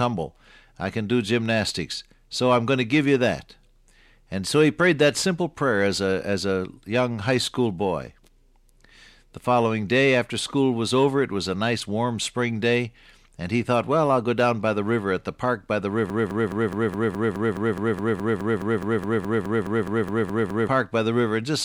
tumble, I can do gymnastics. So I'm going to give you that. And so he prayed that simple prayer as a, as a young high school boy. The following day, after school was over, it was a nice warm spring day, and he thought, well, I'll go down by the river, at the park by the river. park by the river and just